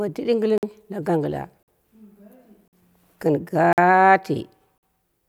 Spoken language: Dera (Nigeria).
dɨɗigiling la gangla gɨn gati